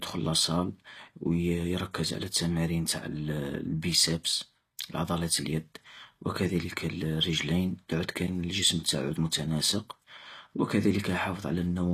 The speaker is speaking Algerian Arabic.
يدخل لاصال وي-يركز على التمارين تع البيسابس عضلة اليد، وكذلك الرجلين ليعد كاين الجسم تاعو متناسق. وكذلك يحافظ على النوم